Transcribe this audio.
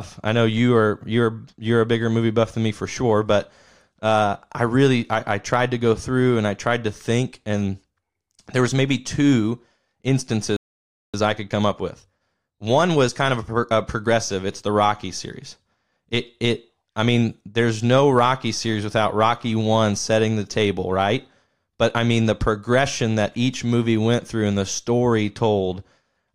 I know you are you're you're a bigger movie buff than me for sure, but uh, I really I, I tried to go through and I tried to think, and there was maybe two instances I could come up with. One was kind of a, pro- a progressive. It's the Rocky series. It it I mean, there's no Rocky series without Rocky 1 setting the table, right? But I mean, the progression that each movie went through and the story told